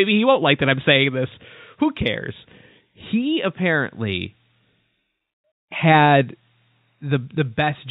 Maybe he won't like that I'm saying this. Who cares? He apparently had the the best